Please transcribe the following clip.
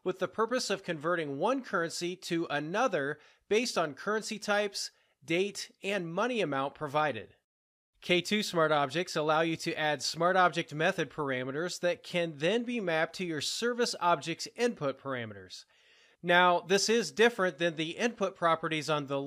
with the purpose of converting one currency to another based on currency types, date, and money amount provided. K2 smart objects allow you to add smart object method parameters that can then be mapped to your service object's input parameters. Now, this is different than the input properties on the